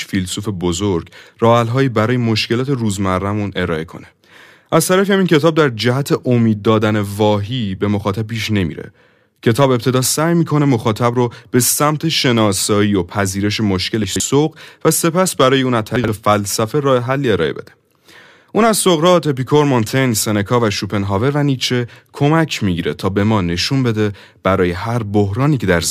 فیلسوف بزرگ راهلهایی برای مشکلات روزمرهمون ارائه کنه از طرفی هم این کتاب در جهت امید دادن واهی به مخاطب پیش نمیره کتاب ابتدا سعی میکنه مخاطب رو به سمت شناسایی و پذیرش مشکلش سوق و سپس برای اون از طریق فلسفه راه حلی ارائه بده اون از سقرات، اپیکور، مونتن، سنکا و شوپنهاور و نیچه کمک میگیره تا به ما نشون بده برای هر بحرانی که در